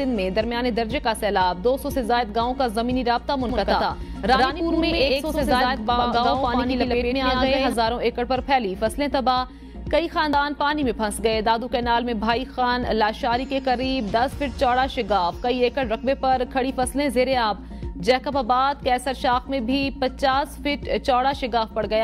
सिंध में दरमियाने दर्जे का सैलाब दो सौ से जायद गाँव का जमीनी रबता मुनकता रानीपुर में एक सौ से जायद गाँव पानी की लपेट में आ गए हजारों एकड़ पर फैली फसलें तबाह कई खानदान पानी में फंस गए दादू कैनाल में भाई खान लाशारी के करीब 10 फीट चौड़ा शिगाव कई एकड़ रकबे पर खड़ी फसलें जेर आब जैकबाबाद कैसर शाख में भी 50 फीट चौड़ा शिगाव पड़